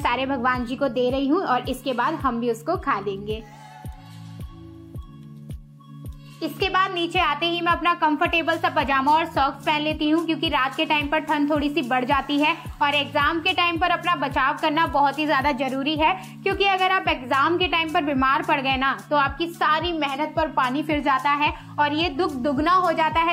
सारे भगवान जी को दे रही हूँ और इसके बाद हम भी उसको खा देंगे इसके बाद नीचे आते ही मैं अपना कंफर्टेबल सा पजामा और सॉक्स पहन लेती हूँ क्योंकि रात के टाइम पर ठंड थोड़ी सी बढ़ जाती है और एग्ज़ाम के टाइम पर अपना बचाव करना बहुत ही ज़्यादा ज़रूरी है क्योंकि अगर आप एग्ज़ाम के टाइम पर बीमार पड़ गए ना तो आपकी सारी मेहनत पर पानी फिर जाता है और ये दुख दुगना हो जाता है